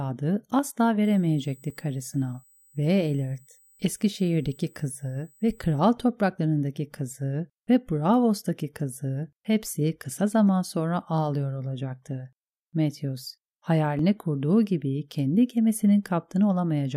evladı asla veremeyecekti karısına. Ve Elert, Eskişehir'deki kızı ve kral topraklarındaki kızı ve Bravos'taki kızı hepsi kısa zaman sonra ağlıyor olacaktı. Matthews, hayaline kurduğu gibi kendi gemisinin kaptanı olamayacaktı